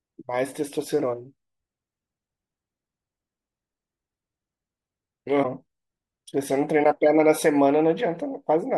mais testosterona. Uhum. Se você não treinar a perna na semana, não adianta quase